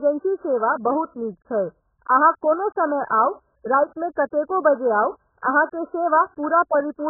emergency सेवा बहुत नीक छै, अहाँ कोनो समय आउ, रातिमे कतेको बजे आउ, अहाँकेँ सेवा पूरा परिपूर्ण